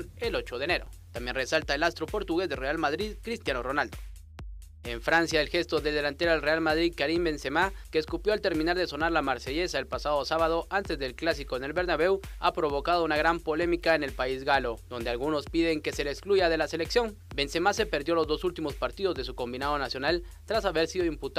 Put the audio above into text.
el 8 de enero. También resalta el astro portugués de Real Madrid, Cristiano Ronaldo. En Francia, el gesto del delantero al Real Madrid Karim Benzema, que escupió al terminar de sonar la marsellesa el pasado sábado antes del clásico en el Bernabéu, ha provocado una gran polémica en el país galo, donde algunos piden que se le excluya de la selección. Benzema se perdió los dos últimos partidos de su combinado nacional tras haber sido imputado